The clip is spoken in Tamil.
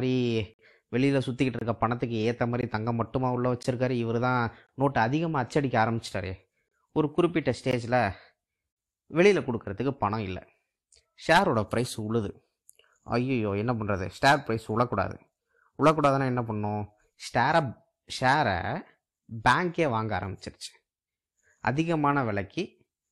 மாதிரி வெளியில் சுற்றிக்கிட்டு இருக்க பணத்துக்கு ஏற்ற மாதிரி தங்கம் மட்டுமா உள்ளே வச்சுருக்காரு இவர் தான் நோட்டு அதிகமாக அச்சடிக்க ஆரம்பிச்சிட்டாரு ஒரு குறிப்பிட்ட ஸ்டேஜில் வெளியில் கொடுக்கறதுக்கு பணம் இல்லை ஷேரோட ப்ரைஸ் உழுது ஐயோ என்ன பண்ணுறது ஷேர் ப்ரைஸ் உழக்கூடாது உழக்கூடாதுன்னா என்ன பண்ணும் ஷேரை ஷேரை பேங்க்கே வாங்க ஆரம்பிச்சிருச்சு அதிகமான விலைக்கு